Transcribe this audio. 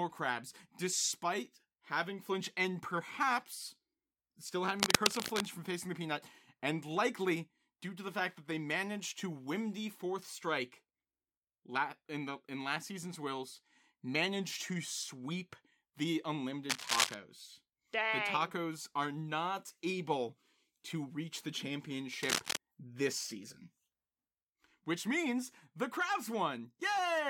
Crabs, despite having flinch and perhaps still having the curse of flinch from facing the peanut, and likely due to the fact that they managed to win the fourth strike la- in the in last season's wills, managed to sweep the unlimited tacos. Dang. The tacos are not able to reach the championship this season. Which means the Crabs won! Yay!